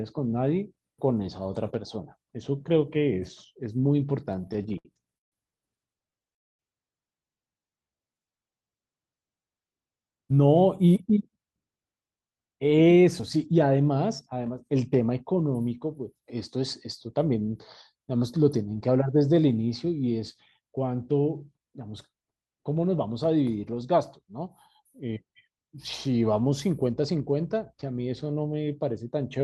con nadie, con esa otra persona. Eso creo que es, es muy importante allí. No, y, Eso sí, y además, además, el tema económico, pues esto es, esto también, digamos, lo tienen que hablar desde el inicio y es cuánto, digamos, cómo nos vamos a dividir los gastos, ¿no? Eh, si vamos cincuenta cincuenta que a mí eso no me parece tan